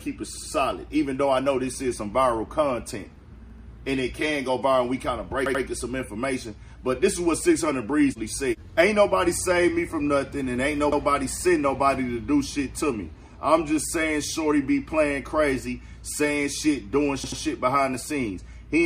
keep it solid, even though I know this is some viral content. And it can go viral. We kind of breaking some information. But this is what 600 Breezy said. Ain't nobody saved me from nothing, and ain't nobody sent nobody to do shit to me. I'm just saying Shorty be playing crazy, saying shit, doing shit behind the scenes. He